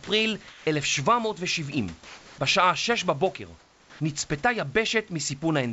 אפריל 1770, בשעה 6 בבוקר, נצפתה יבשת מסיפון